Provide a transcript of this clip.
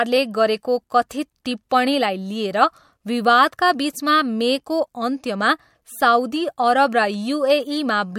गरेको कथित् टिप्पणीलाई लिएर विवादका बिचमा मेको अन्त्यमा साउदी अरब र युएईमा